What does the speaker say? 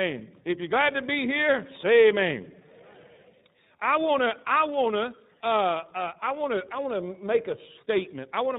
If you're glad to be here, say amen. amen. I wanna, I wanna, uh, uh, I wanna, I wanna make a statement. I wanna